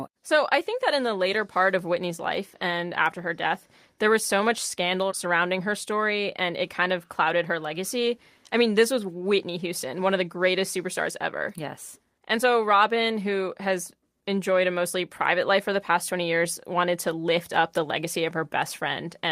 So I think that in the later part of Whitney's life and after her death, there was so much scandal surrounding her story and it kind of clouded her legacy. I mean, this was Whitney Houston, one of the greatest superstars ever. Yes. And so Robin, who has enjoyed a mostly private life for the past 20 years, wanted to lift up the legacy of her best friend